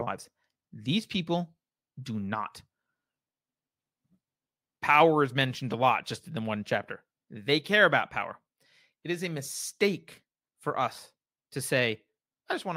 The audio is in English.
lives. These people do not. Power is mentioned a lot just in the one chapter. They care about power. It is a mistake for us to say, I just want